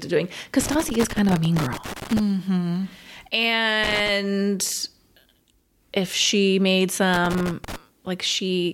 of doing because Stassi is kind of a mean girl. Mm-hmm. And if she made some, like she